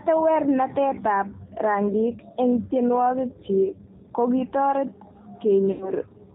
katewernatet ap rangik eng tyenwogik chiik kokitoret kenyor